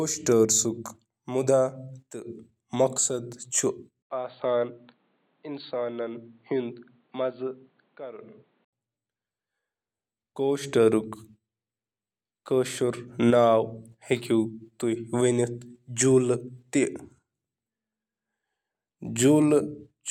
کوسٹرُک مقصد چھُ لوٗکَن ہٕنٛز خۄشحال تحریٖک تہٕ کٲشِرِ زبانہِ ہِنٛدِس کوسٹرَس منٛز چھُ جولی